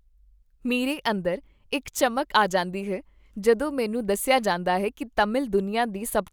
ਮੇਰੇ ਅੰਦਰ ਇੱਕ ਚਮਕ ਆ ਜਾਂਦੀ ਹੈ ਜਦੋਂ ਮੈਨੂੰ ਦੱਸਿਆ ਜਾਂਦਾ ਹੈ ਕੀ ਤਾਮਿਲ ਦੁਨੀਆਂ ਦੀ ਸਭ